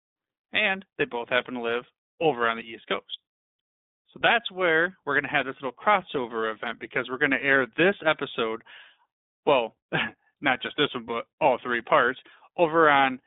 And they both happen to live over on the East Coast. So that's where we're going to have this little crossover event because we're going to air this episode, well, not just this one, but all three parts, over on